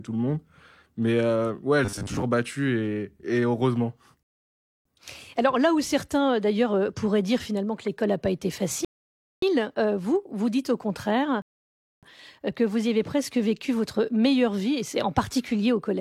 tout le monde. Mais euh, ouais, elle s'est toujours battue et, heureusement. Alors là où certains euh, d'ailleurs pourraient dire finalement que l'école n'a pas été facile, vous, vous dites au contraire que vous y avez presque vécu votre meilleure vie, et c'est en particulier au